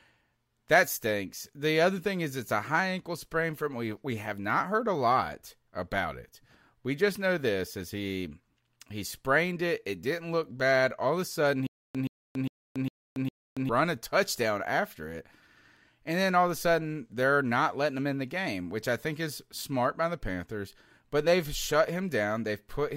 That stinks. The other thing is it's a high ankle sprain from we we have not heard a lot about it. We just know this as he he sprained it. It didn't look bad. All of a sudden, run a touchdown after it. And then all of a sudden, they're not letting him in the game, which I think is smart by the Panthers. But they've shut him down. They've put